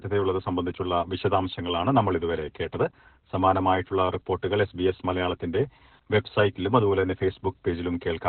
സാധ്യതയുള്ളത് സംബന്ധിച്ചുള്ള വിശദാംശങ്ങളാണ് നമ്മൾ ഇതുവരെ കേട്ടത് സമാനമായിട്ടുള്ള റിപ്പോർട്ടുകൾ എസ് ബി എസ് മലയാളത്തിന്റെ വെബ്സൈറ്റിലും അതുപോലെ തന്നെ ഫേസ്ബുക്ക് പേജിലും